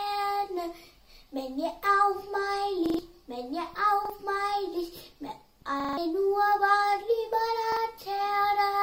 Sterne. Wenn ihr auf mein Licht, wenn ihr auf mein Licht, wenn alle nur mal